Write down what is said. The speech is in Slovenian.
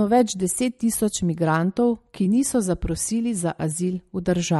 več deset tisoč migrantov, ki niso zaprosili za azil v državi.